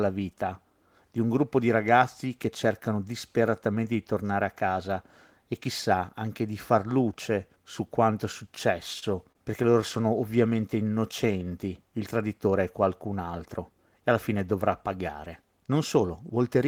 la vita di un gruppo di ragazzi che cercano disperatamente di tornare a casa e chissà anche di far luce su quanto è successo, perché loro sono ovviamente innocenti, il traditore è qualcun altro e alla fine dovrà pagare. Non solo, Walter